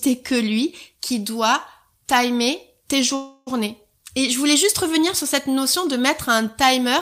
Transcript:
que lui qui doit timer tes journées. Et je voulais juste revenir sur cette notion de mettre un timer